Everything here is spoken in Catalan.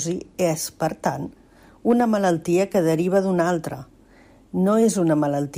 és, per tant, una malaltia que deriva d'una altra, no és una malaltia